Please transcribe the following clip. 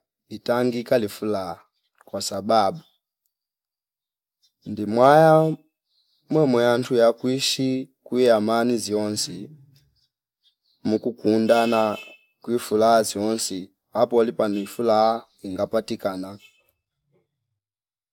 kali fula kwasababu ndimwaa mwe muya ntiya kuishi kuyamani zionsi mukuu kundana kwi fulaha ziwonsi apo lipo ni fulaha inga patikana.